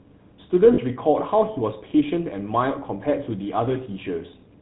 students recalled how he was patient and mild compared to the other teachers